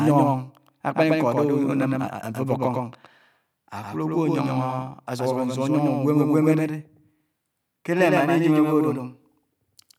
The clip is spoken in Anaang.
anyòng ò, ákpánikó ádè unám áfo ábokò. Ákud ágwò ányóng, ásuhòkè nsu ányong ugwèmè ugwèmè dè ké énà émáná áyém ágwò ádé o.